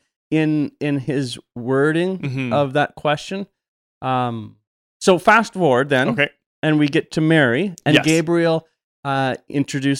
in in his wording mm-hmm. of that question. Um, so fast forward then. Okay. And we get to Mary, and yes. Gabriel uh, introduces